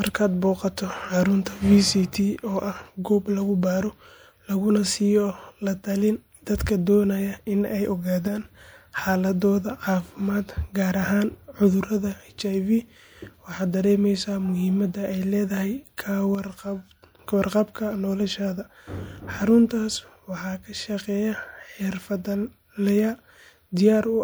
Markaad booqato xarunta VCT oo ah goob lagu baaro laguna siiyo la talin dadka doonaya in ay ogaadaan xaaladdooda caafimaad gaar ahaan cudurka HIV waxaad dareemaysaa muhiimadda ay leedahay ka warqabka noloshaada. Xaruntaas waxaa ka shaqeeya xirfadlayaal diyaar u